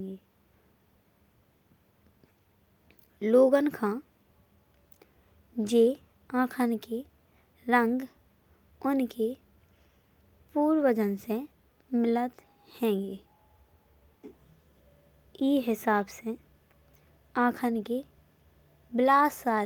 हैंगे। लोगन का यह आंखन के रंग उनके पूर्वजन से मिलत हैंगे। जे हिसाब से आंखन के बीलाट सारे